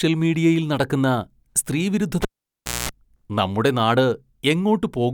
മീഡിയയില്‍ നടക്കുന്ന സ്ത്രീവിരുദ്ധത നമ്മുടെ നാട് എങ്ങോട്ട്